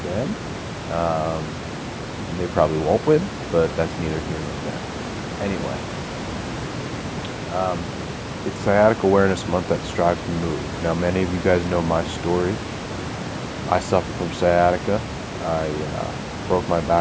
fan, um, they probably won't win, but that's neither here nor there. Anyway, um, it's Sciatic Awareness Month at Strive to Move. Now, many of you guys know my story. I suffer from sciatica. I uh, broke my back